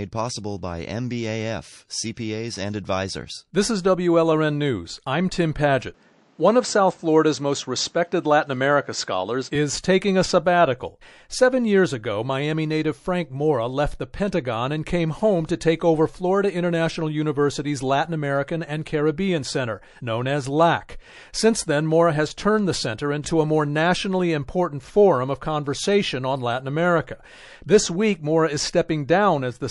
made possible by MBAF, CPAs and advisors. This is WLRN News. I'm Tim Padgett. One of South Florida's most respected Latin America scholars is taking a sabbatical. Seven years ago, Miami native Frank Mora left the Pentagon and came home to take over Florida International University's Latin American and Caribbean Center, known as LAC. Since then, Mora has turned the center into a more nationally important forum of conversation on Latin America. This week, Mora is stepping down as the